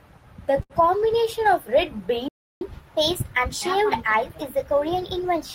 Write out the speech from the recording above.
The combination of red bean paste and shaved ice is a Korean invention.